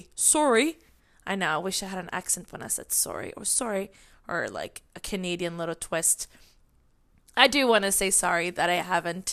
Sorry. I know. I wish I had an accent when I said sorry or sorry or like a Canadian little twist. I do want to say sorry that I haven't